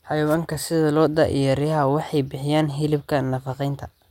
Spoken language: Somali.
Xayawaanka sida lo'da iyo riyaha waxay bixiyaan hilibka nafaqeynta.